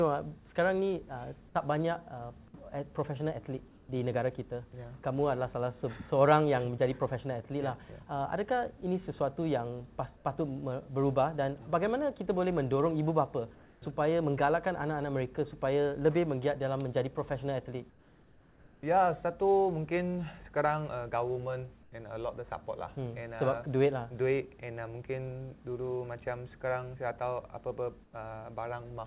know uh, sekarang ni uh, tak banyak uh, professional athlete di negara kita. Yeah. Kamu adalah salah se- seorang yang menjadi professional athlete lah. yeah, lah. Yeah. Uh, adakah ini sesuatu yang patut berubah dan bagaimana kita boleh mendorong ibu bapa supaya menggalakkan anak-anak mereka supaya lebih menggiat dalam menjadi professional atlet. Ya, satu mungkin sekarang uh, government and a lot the support lah. Hmm, and, sebab uh, duit lah. Duit and uh, mungkin dulu macam sekarang saya tahu apa-apa uh, barang